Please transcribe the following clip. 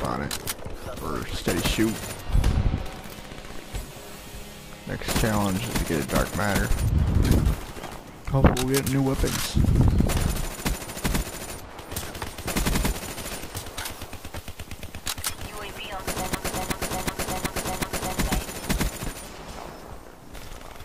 on it. Or steady shoot. Next challenge is to get a dark matter. Hopefully oh, we'll get new weapons.